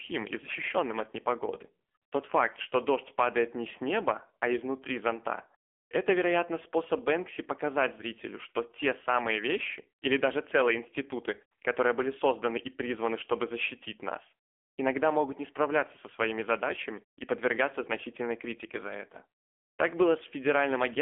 сухим и защищенным от непогоды. Тот факт, что дождь падает не с неба, а изнутри зонта, это, вероятно, способ Бэнкси показать зрителю, что те самые вещи, или даже целые институты, которые были созданы и призваны, чтобы защитить нас, иногда могут не справляться со своими задачами и подвергаться значительной критике за это. Так было с Федеральным